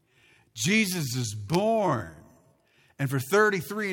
Jesus is born. And for 33 and